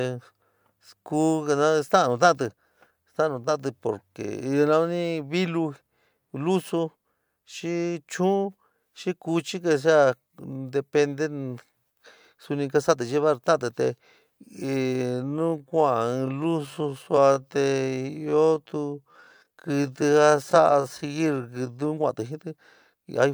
Tee skuu staro ta´atí, staro ta´atí porque in lado nani vilo, luso, xii chuuni xii kuchi que sea depende somi kasda te llevar talate te ño kuoa in lusu sua te ñoo tu kit ño so’a seguir kuuti kuati jiíti hay